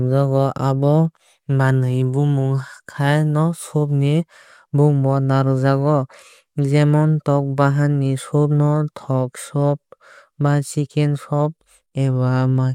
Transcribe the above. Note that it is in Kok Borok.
swnamjago abo manwui ni bumung hai no soup ni bumung bo narakjagu. Jemon tok bahan ni soup no tok soup ba chicken soup eba